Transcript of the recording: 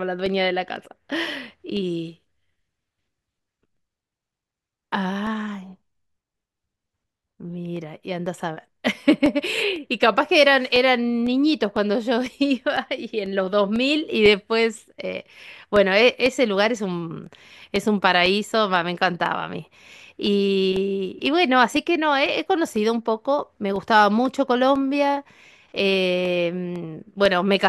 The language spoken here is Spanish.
la dueña de la casa. Y, ay, Mira, y andas a ver. Y capaz que eran, eran niñitos cuando yo iba y en los dos mil y después, eh, bueno, e- ese lugar es un, es un paraíso, va, me encantaba a mí. Y, y bueno, así que no, he, he conocido un poco, me gustaba mucho Colombia. eh, bueno, me